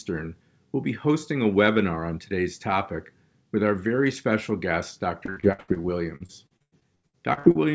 Eastern, we'll be hosting a webinar on today's topic with our very special guest, Dr. Jeffrey Williams. Dr. Williams